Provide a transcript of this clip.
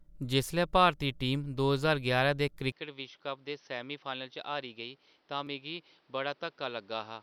जिसलै भारती टीम दो ज्हार यारां दे क्रिकट विश्व कप दे सैमीफाइनल च हारी गेई तां मिगी बड़ा धक्का लग्गा हा।